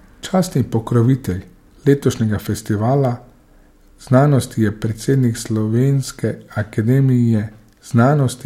Častni pokrovitelj letošnjega Festivala znanosti je predsednik Slovenske akademije znanosti